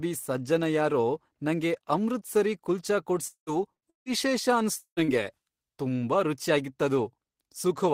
ಸಜ್ಜನ ಯಾರೋ ನಂಗೆ ಅಮೃತ್ಸರೀ ಕುಲ್ಚಾ ಕೊಡ್ಸಿದ್ದು ವಿಶೇಷ ಅನ್ಸ್ತು ನಂಗೆ.. ತುಂಬಾ ರುಚ್ಯಾಗಿತ್ತದು..